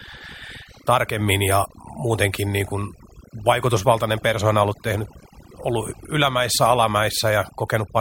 tarkemmin ja muutenkin niin kuin vaikutusvaltainen persoona ollut tehnyt ollut ylämäissä, alamäissä ja kokenut